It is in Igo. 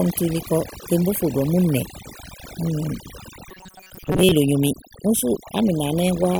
ɔm tu yili kɔ, kem bófò ɖuɔm uni nɛ̀, ún sú ámìna nɛ́búá